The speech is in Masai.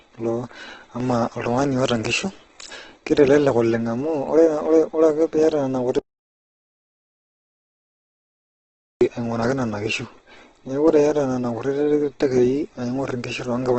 ama oltungani oota inkishu amu wore pee iyata nena kutiti ainguraki nena nkishu neaku ore iyata nena kutiti tenkei naingor inkishu too